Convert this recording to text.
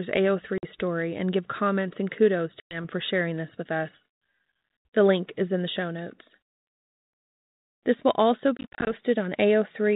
AO3 story and give comments and kudos to for sharing this with us. The link is in the show notes. This will also be posted on AO3